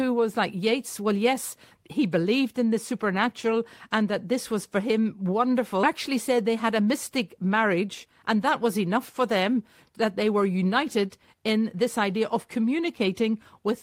who was like Yeats, well, yes, he believed in the supernatural and that this was for him wonderful. actually said they had a mystic marriage, and that was enough for them that they were united in this idea of communicating with